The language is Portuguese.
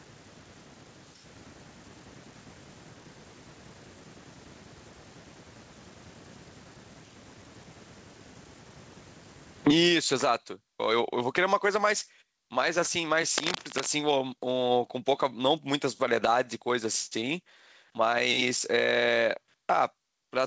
Isso, exato. Eu, eu vou querer uma coisa mais, mais assim, mais simples, assim, um- um- com pouca, não muitas variedades de coisas assim, mas é, ah, pra,